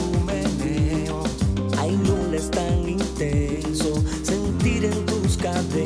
meneo. Ay Lola, es tan intenso sentir en tus caderas